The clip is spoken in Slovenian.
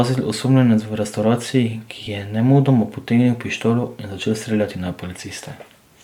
opazil osumljenec v restavraciji, ki je nemudoma potegnil pištolo in začel streljati na policiste.